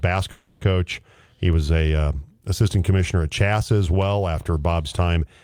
basketball coach, he was a assistant commissioner at CHSAA as well after Bob's time